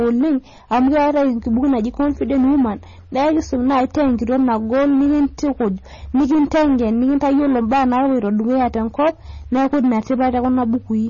oleng',amu keetae enaji confident woman naa ekisum naaji taa enitok nagol nikintukuj, nikinteng'en nikintayiolo imbaa naapoito dukuya tenkop neeku ina tipat ekuna bukui.